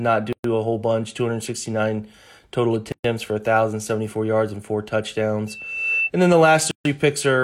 not do a whole bunch, 269 total attempts for 1,074 yards and four touchdowns. And then the last three picks